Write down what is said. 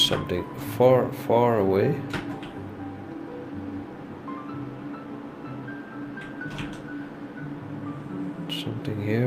something far, far away. Something here,